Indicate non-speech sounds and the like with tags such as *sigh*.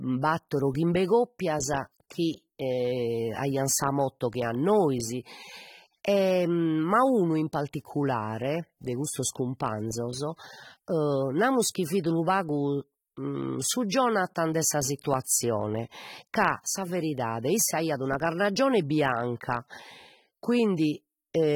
battor chimbe coppias chi *hesitation* aian sa moto che a nois e ma unu in particulare de custos cumpanzos e namus chi fit unu pagu *hesitation* su *unintelligible* de sa situazzione ca sa veridade isse aiat una *unintelligible* bianca, quindi *hesitation*